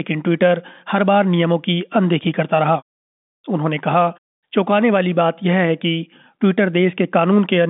लेकिन ट्विटर हर बार नियमों की अनदेखी करता रहा उन्होंने कहा चौंकाने वाली बात यह है कि ट्विटर देश के कानून के